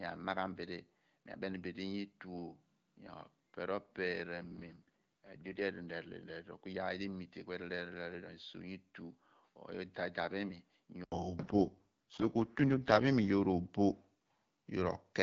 mi amagh bidi ku mi abem mo hello, oper oper amem ku idi iyaar di erol idipho emite so itu idaph iimi oboh ku ko tuny udagh iimi yoor oboh yoor okerr,